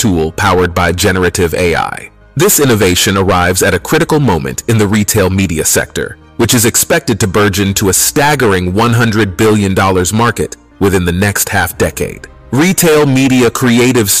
tool powered by generative AI. This innovation arrives at a critical moment in the retail media sector, which is expected to burgeon to a staggering $100 billion market within the next half decade. Retail Media Creative